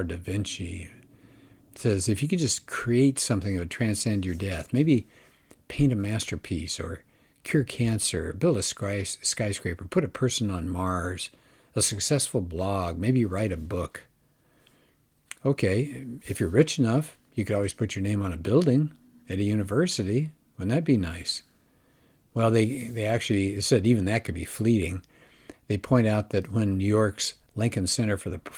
da Vinci. says if you could just create something that would transcend your death, maybe paint a masterpiece or cure cancer, build a skyscraper, put a person on Mars, a successful blog, maybe write a book. Okay, if you're rich enough, you could always put your name on a building at a university. Wouldn't that be nice? Well, they, they actually said even that could be fleeting. They point out that when New York's Lincoln Center for the